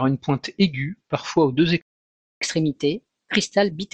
une pointe aiguë, parfois aux deux extrémités - cristal